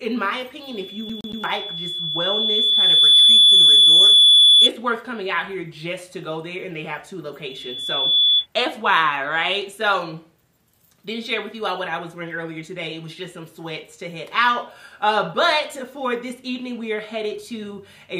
in my opinion, if you like just wellness kind of retreats and resorts, it's worth coming out here just to go there. And they have two locations. So FY, right? So didn't share with you all what I was wearing earlier today. It was just some sweats to head out. Uh, but for this evening, we are headed to a